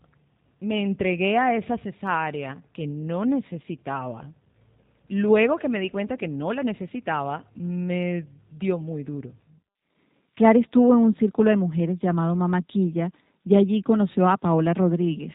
me entregué a esa cesárea que no necesitaba, luego que me di cuenta que no la necesitaba, me dio muy duro. Clara estuvo en un círculo de mujeres llamado Mamaquilla y allí conoció a Paola Rodríguez,